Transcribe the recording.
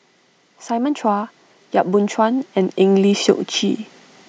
Simon Chua Yap Boon Chuan and Eng Lee Seok Chee